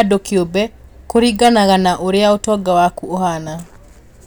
andũ kĩũmbe kũringanaga na ũrĩa ũtonga waku ũhana